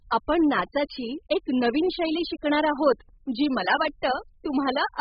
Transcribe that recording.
आपण नाचाची एक नवीन शैली शिकणार आहोत, जी मला वाटतं तुम्हाला